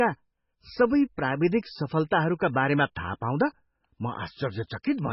सबै प्राविधिक सफलताहरूका बारेमा थाहा पाउँदा म आश्चर्यचकित